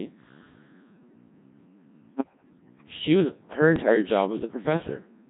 She was her entire job was a professor